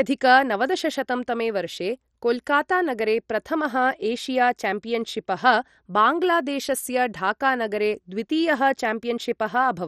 नवदशशतं तमे वर्षे कोलकाता नगरे प्रथमः एशिया चैम्पियनशिपः, बाङ्गलादेशस्य ढाका नगरे द्वितीयः चॅम्पियनशिपः अभवत् ।